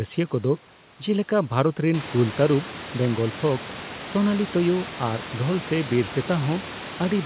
ᱨᱟᱹᱥᱤᱭᱟᱹ ᱠᱚᱫᱚ ᱡᱮᱞᱮᱠᱟ ᱵᱷᱟᱨᱚᱛ ᱨᱮᱱ ᱠᱩᱞ ᱛᱟᱹᱨᱩᱯ, ᱵᱮᱝᱜᱚᱞ ᱯᱷᱚᱠᱥ, ᱥᱳᱱᱟᱞᱤ ᱛᱳᱭᱳ, ᱟᱨ ᱰᱷᱳᱞ ᱥᱮ ᱵᱤᱨ ᱥᱮᱛᱟᱦᱚᱸ ᱟᱹᱰᱤ